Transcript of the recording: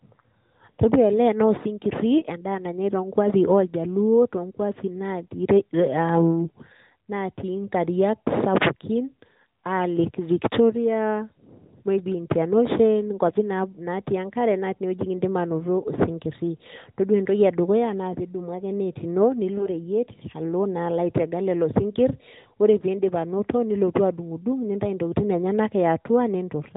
Todua ele naa osinkirri endaa nanyaai toonkuapi oljaluo toonkuapi naatii nkariak sapukin enaa lake Victoria maybe Indian Ocean nkuapi naatii enkare naa tine kindim aanoto osinkirri todua entoki edukuya naa pee idumu akee enet ino nilo oreyiet alo naa alo aitega lelo sinkirr, ore pee indip anoto nilotu adung'udung nintayu ntokitin enyenak e atua ninturraa